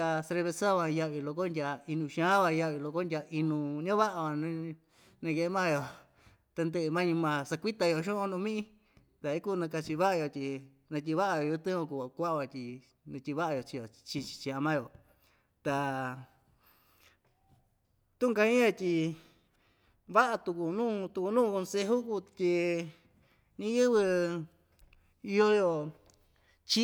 ndya cerveza van ya'vi loko ndya inu xan va ya'vi loko ndya inu ñava'a van tɨndɨ'ɨ mañi maa sakuita‑yo xu'un‑yo nuu mi'i ta ikuu nakachi va'a‑yo tyi natyi'i va'a‑yo yɨtɨn‑yo kuu o ku'a van tyi natyi'i va'a‑yo chiio chi‑chi chi'in ama‑yo ta tu'un ka'in ya tyi va'a tuku nuu tuku nuu konseju kuu tyi ñiyɨvɨ iyo‑yo